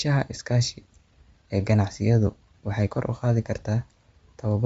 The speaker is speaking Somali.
iskaashi ee ganacsiyadu waxay kor u qaadi kartaa